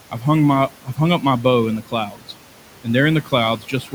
I've hung, my, I've hung up my bow in the clouds. And there in the clouds, just where